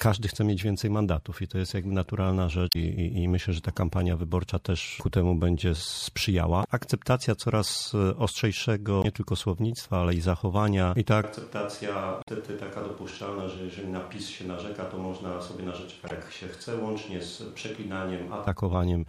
każdy chce mieć więcej mandatów i to jest jakby naturalna rzecz i, i myślę, że ta kampania wyborcza też ku temu będzie sprzyjała. Akceptacja coraz e, ostrzejszego nie tylko słownictwa, ale i zachowania i ta akceptacja niestety taka dopuszczalna, że jeżeli na PiS się narzeka, to można sobie narzeczekać jak się chce, łącznie z przeklinaniem, atakowaniem